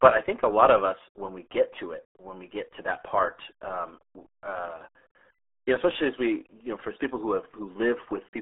but I think a lot of us when we get to it, when we get to that part, um, uh, you know, especially as we you know for people who have who live with